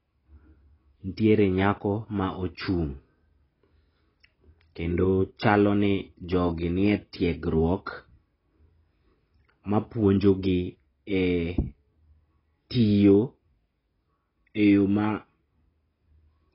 nitiere nyako ma ochung', kendo chalo ni jogi nie tiegruok ma puonjo gi e tiyo e yo ma